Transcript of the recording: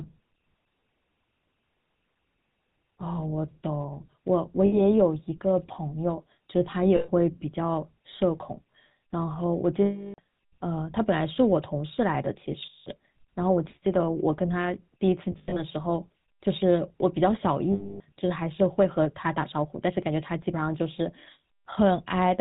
哦，我懂。我我也有一个朋友，就是他也会比较社恐。然后我记呃，他本来是我同事来的，其实。然后我记得我跟他第一次见的时候，就是我比较小意就是还是会和他打招呼，但是感觉他基本上就是很 i，